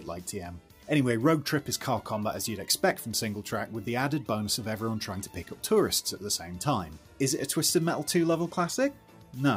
like TM. Anyway, Rogue Trip is car combat as you'd expect from SingleTrac, with the added bonus of everyone trying to pick up tourists at the same time. Is it a Twisted Metal 2 level classic? No.